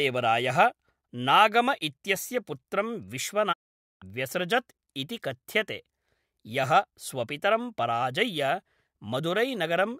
कृष्णदेवरायः नागम इत्यस्य पुत्रं विश्वनाथं व्यसृजत् इति कथ्यते, यः स्वपितरं पराजय्य मदुरैनगरं